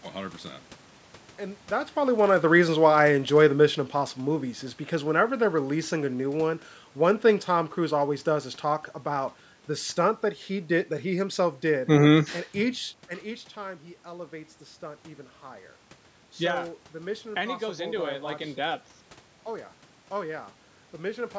One hundred percent. And that's probably one of the reasons why I enjoy the Mission Impossible movies is because whenever they're releasing a new one, one thing Tom Cruise always does is talk about the stunt that he did that he himself did, mm-hmm. and each and each time he elevates the stunt even higher. So yeah. the Mission Impossible and he goes into it watched, like in depth. Oh yeah, oh yeah the Mission